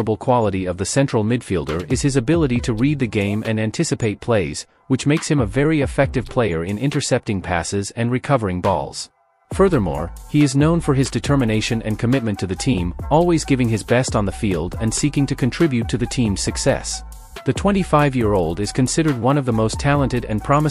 quality of the central midfielder is his ability to read the game and anticipate plays, which makes him a very effective player in intercepting passes and recovering balls. Furthermore, he is known for his determination and commitment to the team, always giving his best on the field and seeking to contribute to the team's success. The 25-year-old is considered one of the most talented and promising